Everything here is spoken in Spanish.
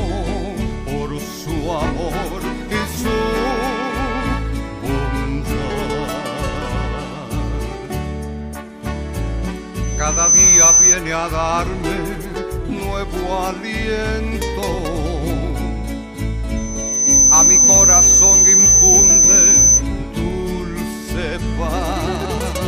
por su amor y su bondad. Cada día viene a darme nuevo aliento a mi corazón impunde dulce paz.